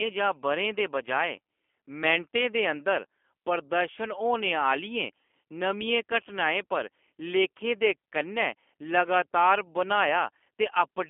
जां बʼरें दे बजाए मैंटें दे अंदर प्रदर्शत होने आह्‌‌‌लियें नमियें घटनाएं पर लेखें दे कन्नै लगातार बनाया ते